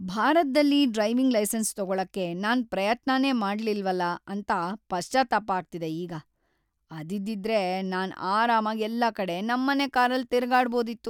ಭಾರತ್ದಲ್ಲಿ driving licence ತಗೊಳಕ್ಕೆ ನಾನ್ ಪ್ರಯತ್ನನೇ ಮಾಡಿಲ್ವಲ ಅಂತ ಪಶ್ಚಾತ್ತಾಪ ಆಗ್ತಿದೆ ಈಗ. ಅದಿದ್ದಿದ್ರೆ ನಾನ್‌ ಆರಾಮಾಗ್ ಎಲ್ಲಾ ಕಡೆ ನಮ್ಮನೆ ಕಾರಲ್ ತಿರ್ಗಾಡ್ಬೋದಿತ್ತು.